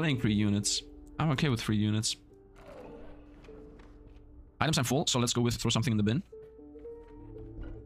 playing free units. I'm okay with free units. Items I'm full, so let's go with throw something in the bin.